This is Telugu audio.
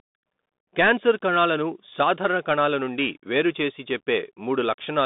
క్యాన్సర్ కణాలను సాధారణ కణాల నుండి వేరు చేసి చెప్పే మూడు లక్షణాలు